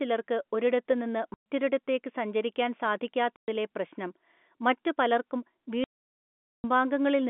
ചിലര്‍ക്ക് ഒരിടത്ത് നിന്ന് മറ്റൊരിടത്തേക്കു സഞ്ചരിക്കാന്‍ സാധിക്കാത്തതിലെ പ്രശ്നം, മറ്റു പലർക്കും വീട്ടില്‍ കുടുംബാംഗങ്ങളില്‍